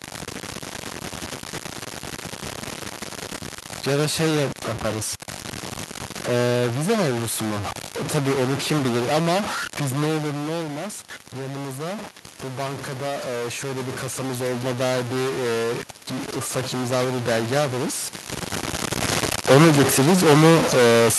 Ya da şey yap- yaparız. Ee, vize mevzusu mu? Tabii onu kim bilir ama biz ne olur ne olmaz yanımıza bu bankada e, şöyle bir kasamız olduğuna dair bir e, ıslak imzalı bir belge alırız. Onu getiririz, onu e,